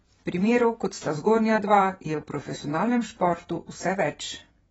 Primerov kot sta zgornja dva je v profesionalnem športu vse več.